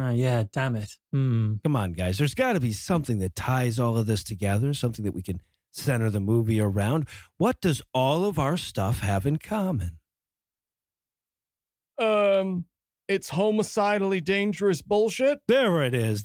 Oh, yeah, damn it. Mm. Come on, guys. There's got to be something that ties all of this together, something that we can center the movie around. What does all of our stuff have in common? Um, it's homicidally dangerous bullshit. There it is.